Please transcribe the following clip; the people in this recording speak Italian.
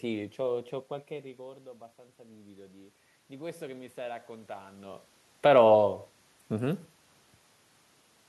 sì, c'ho, c'ho qualche ricordo abbastanza vivido di, di questo che mi stai raccontando, però... Mhm,